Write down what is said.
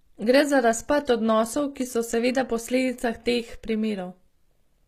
Gre za razpad odnosov, ki so seveda posledica teh primerov.